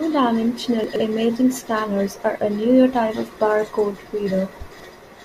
Two-dimensional imaging scanners are a newer type of bar code reader.